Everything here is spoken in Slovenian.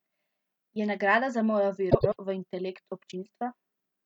Je nagrada za mojo vero v intelekt občinstva.